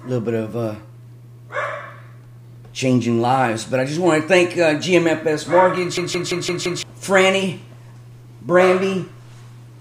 little bit of uh, changing lives. But I just want to thank uh, GMFS Mortgage, Franny, Brandy,